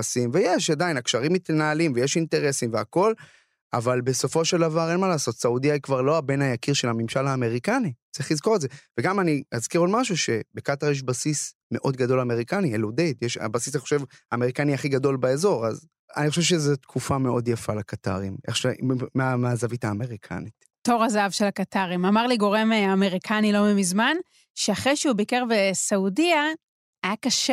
ויש עדיין, הקשרים מתנהלים ויש אינטרסים והכל, אבל בסופו של דבר אין מה לעשות, סעודיה היא כבר לא הבן היקיר של הממשל האמריקני, צריך לזכור את זה. וגם אני אזכיר עוד משהו, שבקטאר יש בסיס מאוד גדול אמריקני, אלודייט, יש הבסיס, אני חושב, האמריקני הכי גדול באזור, אז אני חושב שזו תקופה מאוד יפה לקטארים, ש... מה, מהזווית האמריקנית. תור הזהב של הקטרים. אמר לי גורם אה, אמריקני לא מזמן, שאחרי שהוא ביקר בסעודיה, היה קשה